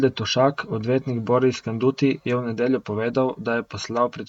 Tovšak, odvetnik Boris Kanduti, je v nedeljo povedal, da je poslal